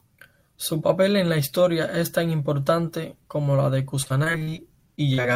Su papel en la historia es tan importante como la de Kusanagi y Yagami.